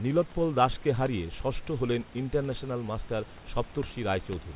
নীলোৎপল দাসকে হারিয়ে ষষ্ঠ হলেন ইন্টারন্যাশনাল মাস্টার সপ্তর্ষি রায়চৌধুরী